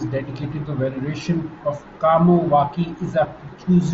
dedicated to the veneration of Kamo Wake-ikazuchi's